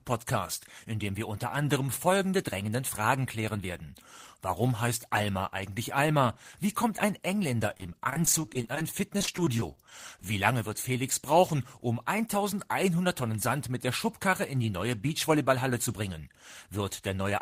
Podcast, in dem wir unter anderem folgende drängenden Fragen klären werden. Warum heißt Alma eigentlich Alma? Wie kommt ein Engländer im Anzug in ein Fitnessstudio? Wie lange wird Felix brauchen, um 1100 Tonnen Sand mit der Schubkarre in die neue Beachvolleyballhalle zu bringen? Wird der neue